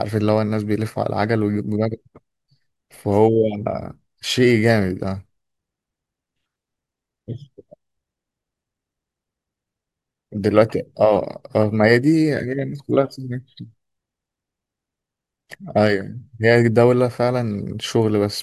عارف اللي هو الناس بيلفوا على العجل ويجيبوا جرايد فهو آه، شيء جامد اه دلوقتي اه اه ما هي دي هي الناس كلها بتعمل كده. ايوه هي دولة فعلا شغل بس